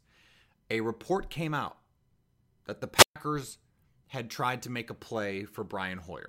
A report came out that the Packers had tried to make a play for Brian Hoyer.